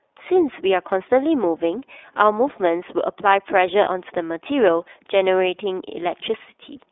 since we are constantly moving our movements would apply pressure onto the material generating electricity